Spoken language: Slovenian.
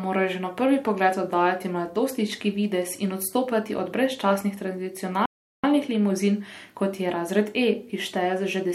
morajo že na prvi pogled oddajati mladostniški videz in odstopati od brezčasnih tradicionalnih limuzin, kot je razred E, ki šteje že